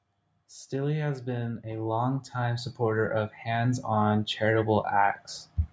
Stilley has been a long time supporter of hands on charitable acts.